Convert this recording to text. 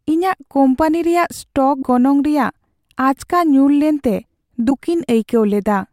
ᱤᱧᱟᱹᱜ ᱠᱳᱢᱯᱟᱱᱤ ᱨᱮᱭᱟᱜ ᱥᱴᱚᱠ ᱜᱚᱱᱚᱝ ᱨᱮᱭᱟᱜ ᱟᱪᱠᱟ ᱧᱩᱨ ᱞᱮᱱᱛᱮ ᱫᱩᱠᱤᱧ ᱟᱹᱭᱠᱟᱹᱣ ᱞᱮᱫᱟ ᱾